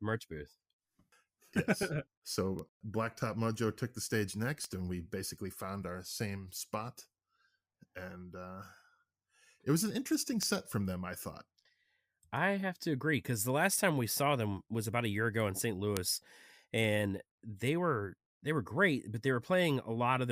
merch booth. yes. So Blacktop Mojo took the stage next, and we basically found our same spot. And uh, it was an interesting set from them, I thought. I have to agree because the last time we saw them was about a year ago in St. Louis, and they were they were great, but they were playing a lot of